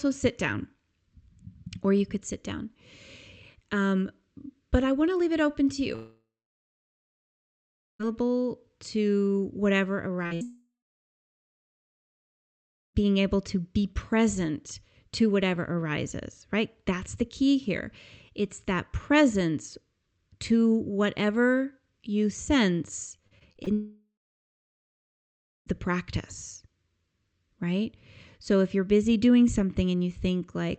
sit down, or you could sit down. Um, but I want to leave it open to you. available to whatever arises being able to be present to whatever arises, right? That's the key here. It's that presence to whatever you sense in the practice, right? So if you're busy doing something and you think like